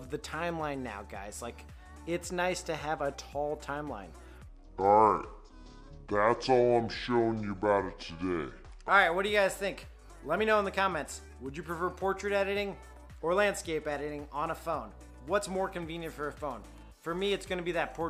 the timeline now, guys. Like, it's nice to have a tall timeline. All right, that's all I'm showing you about it today. All right, what do you guys think? Let me know in the comments. Would you prefer portrait editing or landscape editing on a phone? What's more convenient for a phone? For me, it's gonna be that